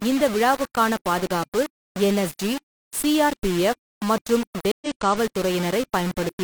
இந்த விழாவுக்கான பாதுகாப்பு என்.எஸ்.ஜி, சி.ஆர்.பி.எஃப் மற்றும் டெல்லி காவல்துறையினரைப் பயன்படுத்தியது.